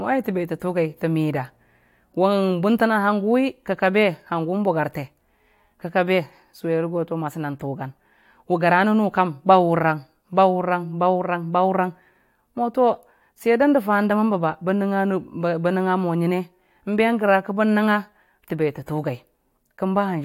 mo ai təbe tə tʊgai tə mida wʊn bʊntəna hangʊwi ki ka be bərki bugarte ki ka be sʊwerə go masi nən tʊgan, wʊ grali ga nənu kam baurang baurang baurang mo to swer dande em fa dəmənbe bən nəngnga mo nyəne nbe grah ki bən nəngnga tə eb tə urgai ki ba hanjim